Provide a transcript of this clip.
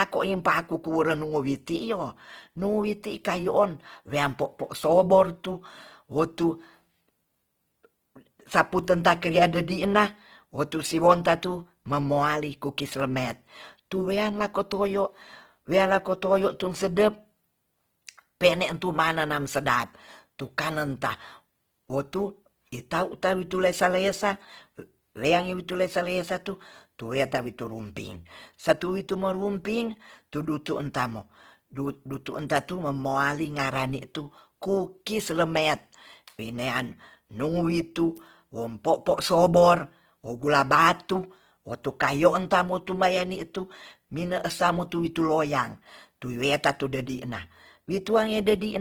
pako im pako kukuren wuwi ti yo nuwiti kayu on weam po'po sobor tu wotu saputetan kewia de dina wotu si rontan tatu mamowaleiko kukis lemet tuwean lakoto toyo wela kotoyo tun sedep pe'ne tu mananam sedap tukanenta wotu itau ta lucu lesa lesa leangitu lesa-lesa tu. tu wea tawiturumping satu witu mo rumping tudu tu tamo dutu tatu momoali ngarani tu kukis lemet winean nuwitu wompopo sobot wo gula batu wotu kayo nta motu mayeni tu mine samu tuwi tuwitu loyang tu weta tu dedi na, wituang ye dedi